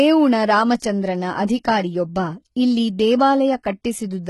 ಸೇಉಣ ರಾಮಚಂದ್ರನ ಅಧಿಕಾರಿಯೊಬ್ಬ ಇಲ್ಲಿ ದೇವಾಲಯ ಕಟ್ಟಿಸಿದುದಾಗಿ